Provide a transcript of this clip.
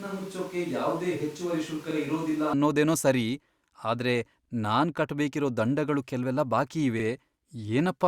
ಮುಚ್ಚೋಕೆ ಯಾವ್ದೇ ಹೆಚ್ಚುವರಿ ಶುಲ್ಕ ಇರೋದಿಲ್ಲ ಅನ್ನೋದೇನೋ ಸರಿ, ಆದ್ರೆ ನಾನ್ ಕಟ್ಬೇಕಿರೋ ದಂಡಗಳು ಕೆಲ್ವೆಲ್ಲ ಬಾಕಿಯಿವೆ. ಏನಪ್ಪ